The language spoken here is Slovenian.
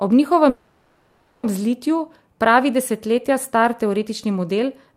Ob njihovem zlitju, pravi desetletja star teoretični model,